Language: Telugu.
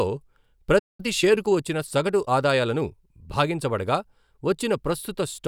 ప్రతి షేర్కు వచ్చిన సగటు ఆదాయాలను భాగించబడగా వచ్చిన ప్రస్తుత